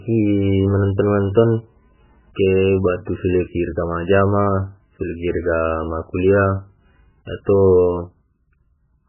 bisaki manonton nonton ke batu suleki ke majama, suleki ke makuliah atau